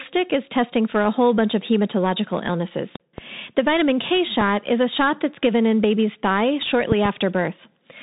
stick is testing for a whole bunch of hematological illnesses. The vitamin K shot is a shot that's given in baby's thigh shortly after birth.